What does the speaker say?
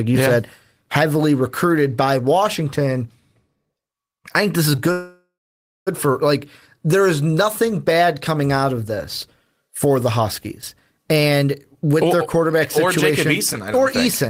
like you yeah. said, heavily recruited by Washington. I think this is good for, like, there is nothing bad coming out of this for the Huskies. And with or, their quarterback situation. Or Jacob Eason, or think. Eason.